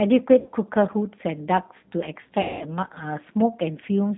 adequate cooker hoods and ducts to extract the smoke and fumes